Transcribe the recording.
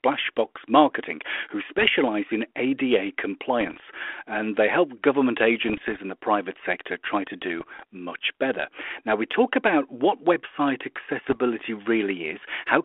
Splashbox Marketing, who specialise in ADA compliance, and they help government agencies and the private sector try to do much better. Now, we talk about what website accessibility really is, how